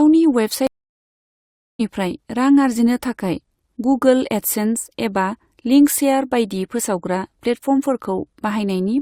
गावनि वेबसाइटाव फोसावनायफोरनिफ्राय रां आरजिनो थाखाय गूगोल, एडसेन्स एबा लिंकशेयार बायदि फोसावग्रा प्लेटफर्मफोरखौ बाहायनायनि